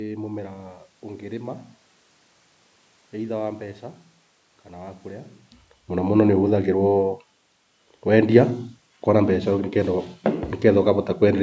mũmera ũngĩrĩma, either wa mbeca kana wa kũrĩa. Mũno mũno nĩ ũhũthagĩrwo kwendia, ũkona mbeca nĩgetha ũkahota kwendereithia